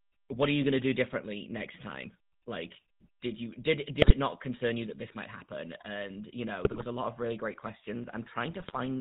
what are you going to do differently next time? Like, did you did did it not concern you that this might happen and you know there was a lot of really great questions i'm trying to find